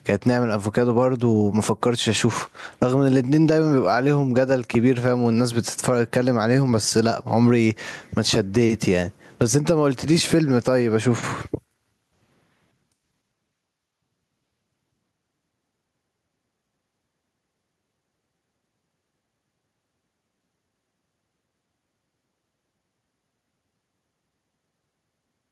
كانت نعمة أفوكادو برضو مفكرتش أشوفه رغم إن الاتنين دايما بيبقى عليهم جدل كبير فاهم والناس بتتفرج تتكلم عليهم بس لا عمري ما اتشديت يعني بس انت ما قلتليش فيلم طيب أشوفه